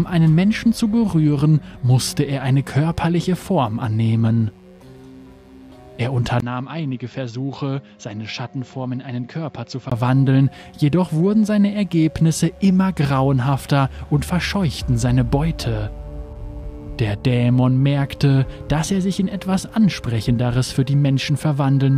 um einen Menschen zu berühren, musste er eine körperliche Form annehmen. Er unternahm einige Versuche, seine Schattenform in einen Körper zu verwandeln, jedoch wurden seine Ergebnisse immer grauenhafter und verscheuchten seine Beute. Der Dämon merkte, dass er sich in etwas Ansprechenderes für die Menschen verwandeln